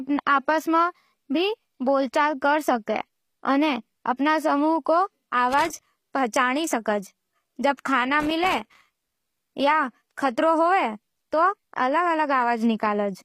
आपस मं भी बोलचाल कर सके अने अपन समूह को आवाज पहचान सके। जब खाना मिले या खतरो होवे, तो अलग-अलग आवाज निकालज।